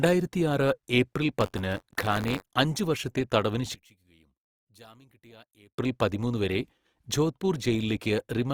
രണ്ടായിരത്തിയാറ് ഏപ്രിൽ പത്തിന് ഖാനെ അഞ്ച് വർഷത്തെ തടവിന് ശിക്ഷിക്കുകയും ജാമ്യം കിട്ടിയ ഏപ്രിൽ പതിമൂന്ന് വരെ ജോധ്പൂർ ജയിലിലേക്ക്